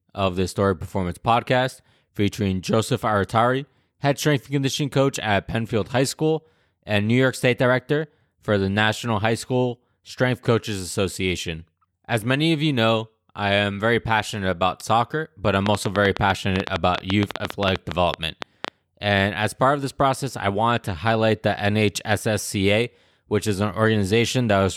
of the Historic Performance Podcast featuring Joseph Aratari, head strength and conditioning coach at Penfield High School and New York State director for the National High School Strength Coaches Association. As many of you know, I am very passionate about soccer, but I'm also very passionate about youth athletic development. And as part of this process, I wanted to highlight the NHSSCA, which is an organization that was